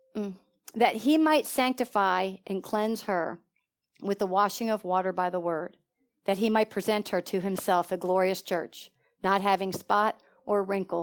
mm that he might sanctify and cleanse her with the washing of water by the word, that he might present her to himself a glorious church, not having spot or wrinkle